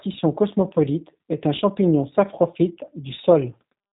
cosmopolite, est un champignon saprophyte du sol.